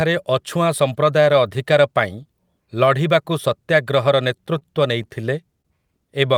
ଅଛୁଆଁ ସମ୍ପ୍ରଦାୟର ଅଧିକାର ପାଇଁ ଲଢ଼ିବାକୁ ସତ୍ୟାଗ୍ରହର ନେତୃତ୍ୱ ନେଇଥିଲେ ଏବଂ